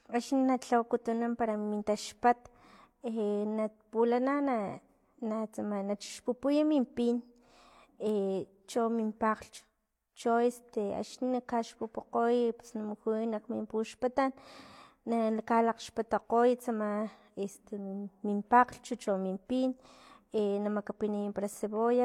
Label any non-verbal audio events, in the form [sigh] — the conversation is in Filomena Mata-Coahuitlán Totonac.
akni na lhawakutun para min taxpat [hesitation] na pulana na- na tsama na xpupuj min pin [hesitation] cho min paklhch cho este axni kaxpupukgoy na mujuy kmin puxpatan, na kalaxpatakgoy tsama este min pakglhch cho- cho min pin, y na makapiniy para cebolla